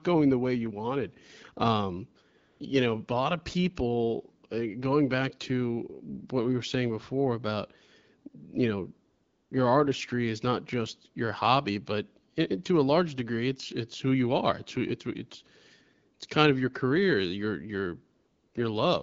going the way you wanted, um, you know, a lot of people uh, going back to what we were saying before about you know your artistry is not just your hobby, but it, to a large degree, it's it's who you are. It's who, it's it's it's kind of your career, your your your love,